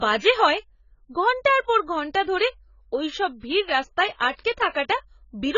বাজে হয়। ঘণ্টার পর ঘণ্টা ধরে ওইসব ভিড় রাস্তায় আটকে থাকাটা